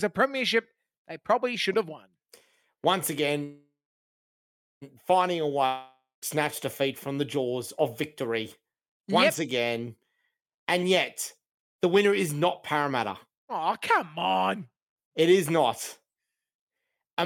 a premiership they probably should have won. Once again, finding a way snatch defeat from the jaws of victory. Once yep. again. And yet, the winner is not Parramatta. Oh, come on. It is not.